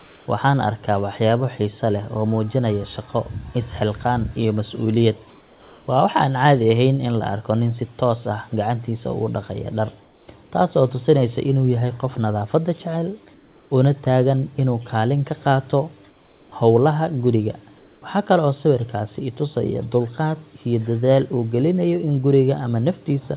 waxaan arkaa waxyaabo xiiso leh oo muujinaya shaqo, isxilqaan iyo mas’uuliyad. Waa wax aan caadi ahayn in la arko nin si toos ah gacantiisa ugu dhaqaya dhar, taas oo tusinaysa inuu yahay qof nadaafadda jecel, una taagan inuu kaalin ka qaato howlaha guriga. Waxa kale oo sawirkaasi i tusayaa dulqaad iyo dadaal uu gelinayo in guriga ama naftiisa